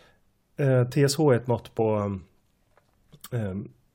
TSH eh, är ett mått på um,